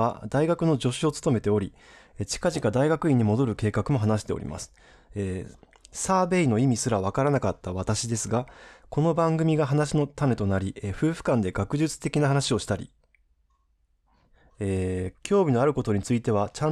は大学の助手を務めており、近々大学院に戻る計画も話しております。えー、サーベイの意味すらわからなかった私ですが、この番組が話の種となり、夫婦間で学術的な話をしたり、えー、興味のあることについてはちゃ